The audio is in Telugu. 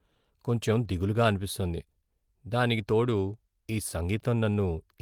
కొంచెం దిగులుగా అనిపిస్తోంది, దానికి తోడు ఈ సంగీతం నన్ను